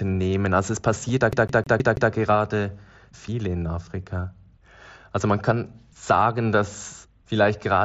Unternehmen. Also es passiert da gerade viel in Afrika. Also man kann sagen, dass vielleicht gerade